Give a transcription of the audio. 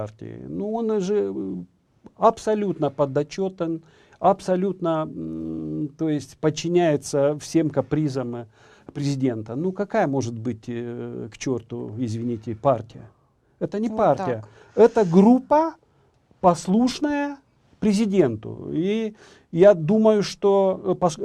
партии. Ну, он же абсолютно подотчетен, абсолютно, то есть подчиняется всем капризам э, президента. Ну какая может быть э, к черту, извините, партия? Это не вот ну, партия, так. это группа послушная президенту. И я думаю, что э,